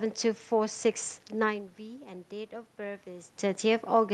two four six nine V and date of birth is thirty of August